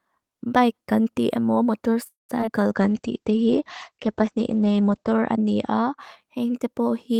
Baik ganti emo, motor sajkal ganti tehi. Kepa ni inai motor ani a. Heng tepo hi